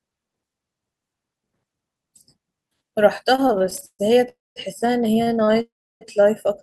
رحتها بس هي تحسها ان هي نايت لايف